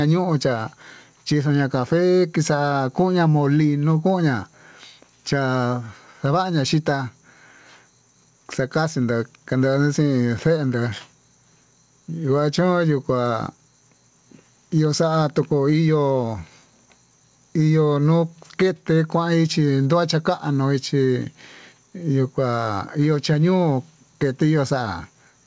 ñuu chá chixaña café xa' kuña molino kuña, cha'a xevaña xhitá xakaxi no'o kandui xendé yuu ha chón yuu kuá iho xan tuko ihó, iho no'o kete kuan chí docha kanuu chí iho kuan yuu chaño'o ketió xa'a